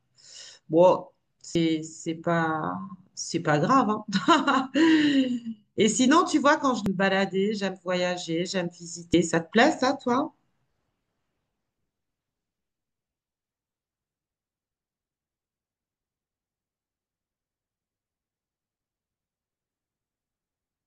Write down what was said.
Bon, c'est, c'est pas, c'est pas grave, hein. Et sinon, tu vois, quand je me balader, j'aime voyager, j'aime visiter. Ça te plaît, ça, toi?